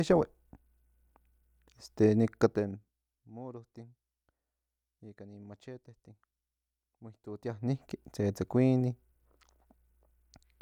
yahue niki kate in morotin ika nin machetetin mo itotia niki tsetsekuini